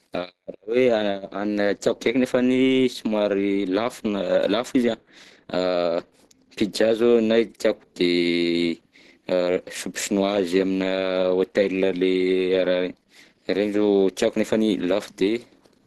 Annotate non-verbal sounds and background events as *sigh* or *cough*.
*hesitation* Raha hoe hanina tiako ndrekany nefany somary lafo na lafo izy an, *hesitation* pizza zao anahy tiako de *hesitation* a soupe chinoise aminà hotel le araha regny zao tiako nefany lafo de